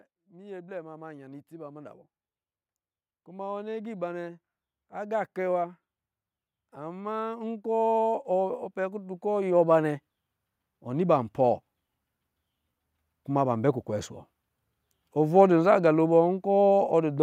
minyɛ blɛ ba ma nyina itsi ba mada bɔ kuma ni aga iba na aga akɛ wa ama nkɔ̄ ɔ pɛ kutu kɔ̄ ɔ yiwɔ ba mmɛ wɔ ni ban pɛ wɔ. Kuma ban kɛ kukwe ɔsɔ̄ wɔ. Ovɔ dɔ̄ ma agalo bɔ nkɔ̄ ɔ dɔ̄ gbɛ